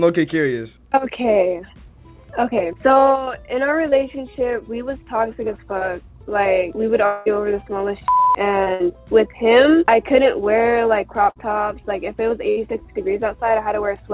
okay curious. Okay, okay. So in our relationship, we was toxic as fuck. Like we would argue over the smallest and with him i couldn't wear like crop tops like if it was 86 degrees outside i had to wear a sweater